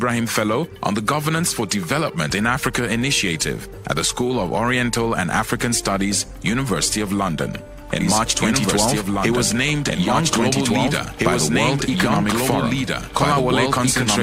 Ibrahim Fellow on the Governance for Development in Africa initiative at the School of Oriental and African Studies, University of London. In March 2012, he was named Young Global Leader by the World Economic Forum. Kolawole concentrates